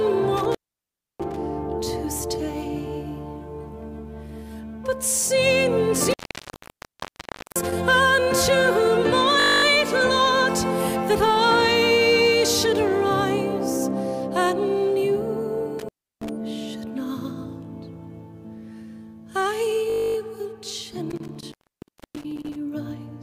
to stay. But since unto my lot that I should rise and you should not. I will gently rise